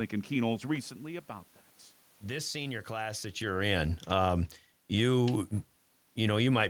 Lincoln Kienholz recently about that. This senior class that you're in, um, you you know, you might